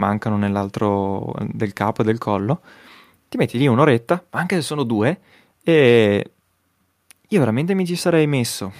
mancano nell'altro del capo e del collo, ti metti lì un'oretta, anche se sono due, e io veramente mi ci sarei messo.